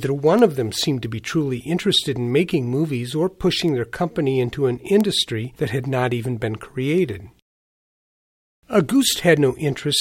one of them seemed to be truly interested in making movies or pushing their company into an industry that had not even been created. Auguste had no interest